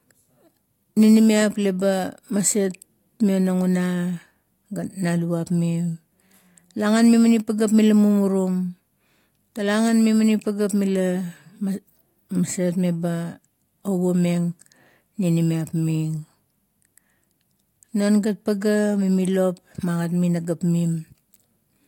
ninimiap laba mionang una gana luvap mim. Talagan mimanim pageap mila murum, talagan mimanim pageap maset, meba ovuo meng ninimiap ming. Non gat paga, mimi lop, magat ming nagap mim,